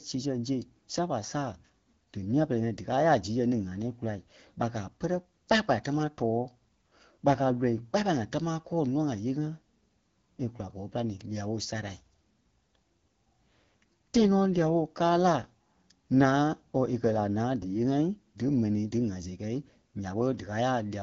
sii sɛŋ si saa ɓa saa dí nîa-pɛlɛɛ-ŋai díkaa yaa sii sɛŋ ni ŋaa nɛ̃ɛ kula ɓa gaa pɛrɛ kpaya-kpaya tamaa tɔ̀ɔ, ɓa gaa lɔ́ii kpaya-kpaya ŋai támaa kɔɔ nùa ŋai nyêei-ŋa è kùla gɔ́ɔ pîlani lia-woo sârai. Tãi nɔ́ lia-woo káa la naa or é kɛ́ la naa díyêei ŋa dí mɛni dí ŋa sɛɣɛ kɛ̀i nya ɓé díkaa yaa